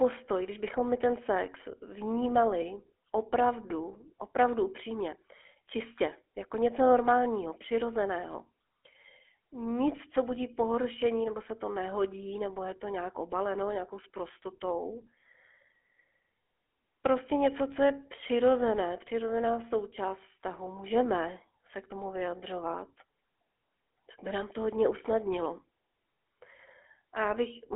postoj, když bychom my ten sex vnímali opravdu, opravdu upřímně, čistě, jako něco normálního, přirozeného, nic, co budí pohoršení, nebo se to nehodí, nebo je to nějak obaleno nějakou sprostotou. Prostě něco, co je přirozené, přirozená součást vztahu. Můžeme se k tomu vyjadřovat. Tak by nám to hodně usnadnilo. A já bych